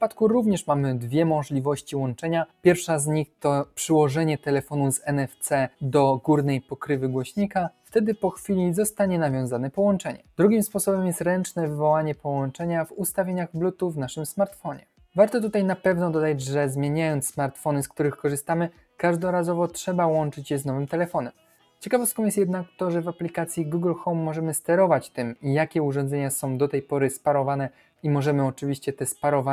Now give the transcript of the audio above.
przypadku również mamy dwie możliwości łączenia. Pierwsza z nich to przyłożenie telefonu z NFC do górnej pokrywy głośnika, wtedy po chwili zostanie nawiązane połączenie. Drugim sposobem jest ręczne wywołanie połączenia w ustawieniach Bluetooth w naszym smartfonie. Warto tutaj na pewno dodać, że zmieniając smartfony, z których korzystamy, każdorazowo trzeba łączyć je z nowym telefonem. Ciekawostką jest jednak to, że w aplikacji Google Home możemy sterować tym, jakie urządzenia są do tej pory sparowane i możemy oczywiście te sparowania